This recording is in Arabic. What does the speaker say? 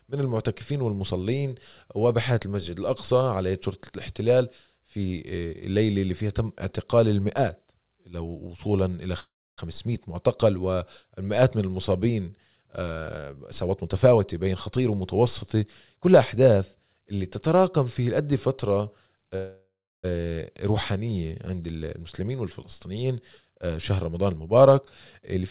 من المعتكفين والمصلين وباحات المسجد الأقصى على يد شرطة الاحتلال في آه، الليلة اللي فيها تم اعتقال المئات لو وصولا إلى 500 معتقل والمئات من المصابين آه، سوات متفاوتة بين خطير ومتوسطة كل أحداث اللي تتراكم في قد فترة آه، روحانية عند المسلمين والفلسطينيين شهر رمضان المبارك اللي